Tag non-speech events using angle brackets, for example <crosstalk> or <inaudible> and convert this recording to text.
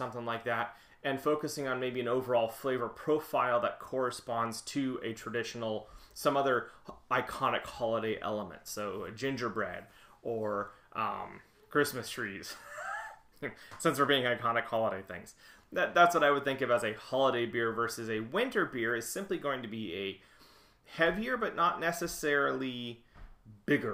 something like that, and focusing on maybe an overall flavor profile that corresponds to a traditional some other iconic holiday element, so gingerbread or um, Christmas trees. <laughs> Since we're being iconic holiday things, that, that's what I would think of as a holiday beer versus a winter beer is simply going to be a heavier but not necessarily bigger